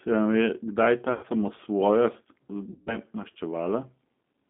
Se vama je kdaj ta samosvojost kdaj maščevala?